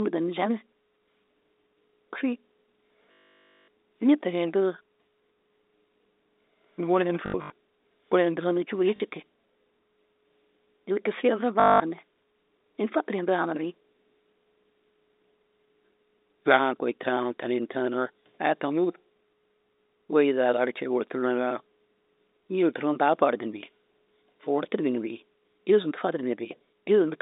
ru danni jame. Kui ñiti hee ntoo wurde nduruu, wurde ntiraa unnu cûure cikii. Yoo kisiree duro bag haŋiŋ. Ini fatir yendirigaa na bêi. Laha kôi tira tani ini tira niroo aya taŋuu goyi dîi daa laar cen gurti ni neroo yim turon daa baarde ni bêi, owrtirde ni bêi, yo zuntu fadirde ni bêi, yo zuntu